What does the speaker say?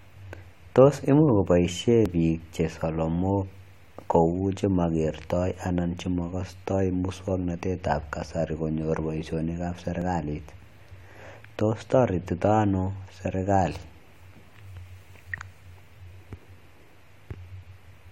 Tos imuch koboishe biik che solomok kou chemakertoi anan chemakastoi muswoknatetab kasari konyor boisionikab serikalit. Tos toretitoi anoo serikali?